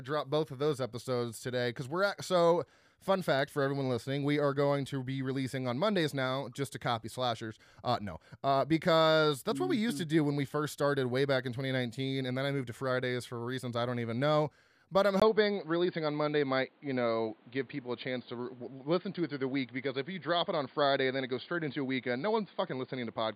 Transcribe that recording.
dropped both of those episodes today because we're at. So, fun fact for everyone listening, we are going to be releasing on Mondays now just to copy slashers. Uh, no, uh, because that's what we used to do when we first started way back in 2019. And then I moved to Fridays for reasons I don't even know. But I'm hoping releasing on Monday might, you know, give people a chance to re- listen to it through the week because if you drop it on Friday and then it goes straight into a weekend, no one's fucking listening to